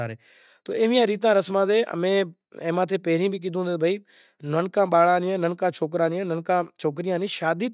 یگ ماں وری